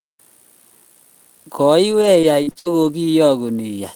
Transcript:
koweiyai che kokiyagun iyai